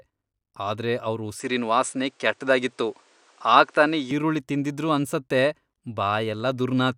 ಆದ್ರೆ ಅವ್ರ್ ಉಸಿರಿನ್ ವಾಸ್ನೆ ಕೆಟ್ದಾಗಿತ್ತು.. ಆಗ್ತಾನೇ ಈರುಳ್ಳಿ ತಿಂದಿದ್ರು ಅನ್ಸತ್ತೆ.. ಬಾಯೆಲ್ಲ ದುರ್ನಾತ.